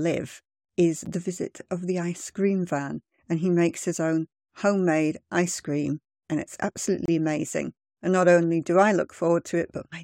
live, is the visit of the ice cream van, and he makes his own homemade ice cream, and it's absolutely amazing. And not only do I look forward to it, but my